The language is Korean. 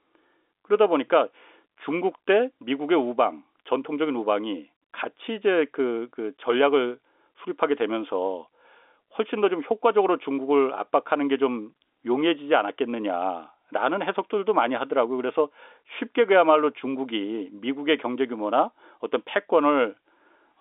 그러다 보니까 중국 대 미국의 우방 전통적인 우방이 같이 이제 그, 그 전략을 수립하게 되면서 훨씬 더 좀 효과적으로 중국을 압박하는 게 좀 용이해지지 않았겠느냐라는 해석들도 많이 하더라고요. 그래서 쉽게 그야말로 중국이 미국의 경제 규모나 어떤 패권을